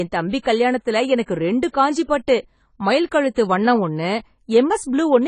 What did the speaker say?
என் தம்பி கல்யாணத்துல எனக்கு ரெண்டு காஞ்சி பட்டு, மயில் கழுத்து வண்ணம் ஒண்ணு, எம் எஸ் ப்ளூ ஒண்ணு